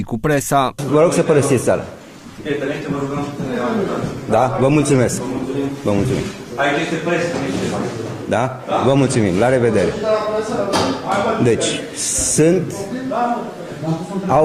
cu presa. Vă rog să părăsiți țara. Da, vă mulțumesc. Vă mulțumim. Aici este presă. Da? Vă mulțumim. La revedere. Deci, sunt... Au